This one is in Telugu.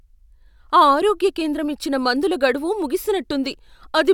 ఆ ఆరోగ్య కేంద్రం ఇచ్చిన మందుల గడువు ముగిసినట్టుంది, అది